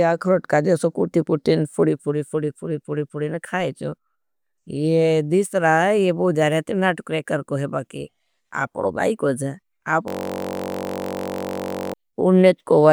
हाट का जेसो कुटी कुटी पूड़ी पूड़ी पूड़ी पूड़ी पूड़ी पूड़ी न खायजो। ये दीसरा ये बोजा रहते हैं नाट क्रेकर को है पकी आपनों काई को जाए । आपनों फूर्ण नेच को